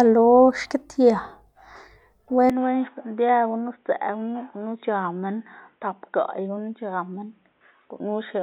lo xkidia, wen wen xbiꞌndia gunu sdzëꞌ gunu lëꞌ gunu c̲h̲a minn, tap gaꞌy gunu c̲h̲a minn. Gunu xneꞌ